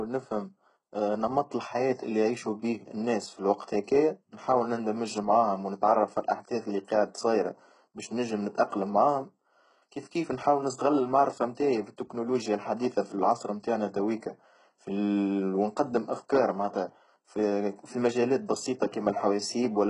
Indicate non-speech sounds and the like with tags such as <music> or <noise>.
نفهم <hesitation> نمط الحياة اللي يعيشو بيه الناس في الوقت هاكايا نحاول نندمج معاهم ونتعرف على الأهداف اللي كانت صايرة باش نجم نتأقلم معاهم، كيف كيف نحاول نستغل المعرفة متاعي بالتكنولوجيا الحديثة في العصر متاعنا ذويكا في ونقدم أفكار معنتها في مجالات بسيطة كما الحواسيب ولا